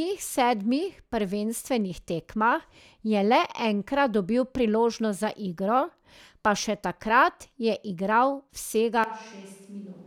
sedmih prvenstvenih tekmah je le enkrat dobil priložnost za igro, pa še takrat je igral vsega šest minut.